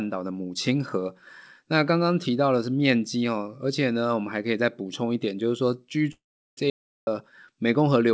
岛的母亲河。那刚刚提到的是面积哦，而且呢，我们还可以再补充一点，就是说居这个。湄公河流